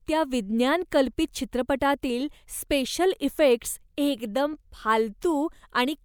त्या विज्ञान कल्पित चित्रपटातील स्पेशल इफेक्ट्स एकदम फालतू आणि